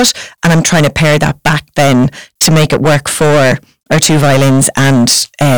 it and I'm trying to pare that back then to make it work for our two violins and, uh,